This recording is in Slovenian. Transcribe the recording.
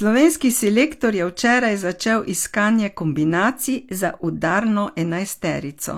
Slovenski selektor je včeraj začel iskanje kombinacij za udarno enajsterico.